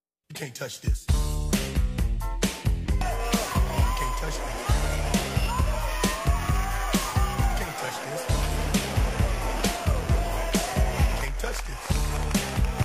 can't touch this.